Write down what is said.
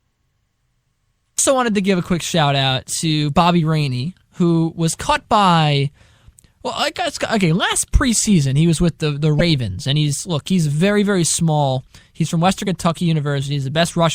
Also wanted to give a quick shout out to Bobby Rainey, who was caught by well, I guess okay. Last preseason, he was with the the Ravens, and he's look, he's very very small. He's from Western Kentucky University. He's the best rusher